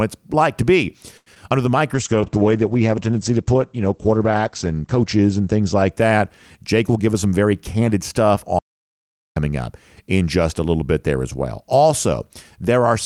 what it's like to be under the microscope the way that we have a tendency to put, you know, quarterbacks and coaches and things like that. Jake will give us some very candid stuff on coming up in just a little bit there as well. Also, there are